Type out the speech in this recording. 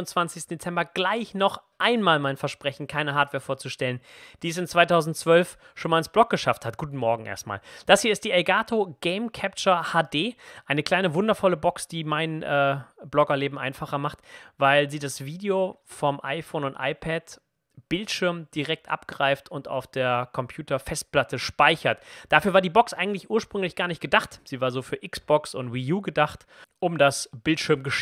21. Dezember gleich noch einmal mein Versprechen, keine Hardware vorzustellen, die es in 2012 schon mal ins Blog geschafft hat. Guten Morgen erstmal. Das hier ist die Elgato Game Capture HD, eine kleine wundervolle Box, die mein äh, Bloggerleben einfacher macht, weil sie das Video vom iPhone und iPad Bildschirm direkt abgreift und auf der Computerfestplatte speichert. Dafür war die Box eigentlich ursprünglich gar nicht gedacht. Sie war so für Xbox und Wii U gedacht, um das Bildschirmgeschehen